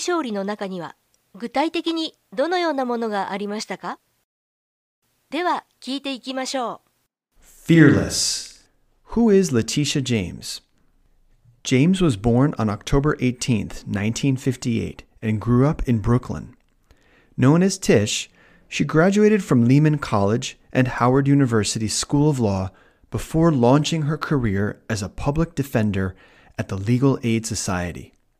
勝利の中には具体的にどのようなものがありましたかでは聞いていきましょう。Fearless Who is Letitia James? James was born on October 18, 1958, and grew up in Brooklyn. Known as Tish, she graduated from Lehman College and Howard University School of Law before launching her career as a public defender at the Legal Aid Society.